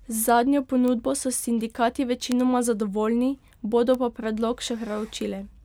Z zadnjo ponudbo so sindikati večinoma zadovoljni, bodo pa predlog še preučili.